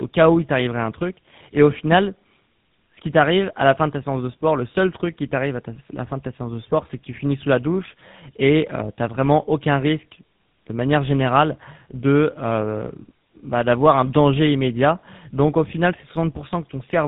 au cas où il t'arriverait un truc, et au final, ce qui t'arrive à la fin de ta séance de sport, le seul truc qui t'arrive à la fin de ta séance de sport, c'est que tu finis sous la douche, et euh, tu n'as vraiment aucun risque, de manière générale, de... Euh, bah, d'avoir un danger immédiat. Donc au final, c'est 60% que ton